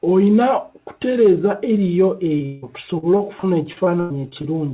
Oyina kutereeza eriyo eyo tusobole okufuna ekifaananyi ekirungi.